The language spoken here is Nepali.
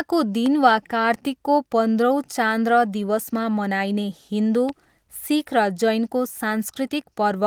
दिन वा कार्तिकको पन्ध्रौँ चान्द्र दिवसमा मनाइने हिन्दु, सिख र जैनको सांस्कृतिक पर्व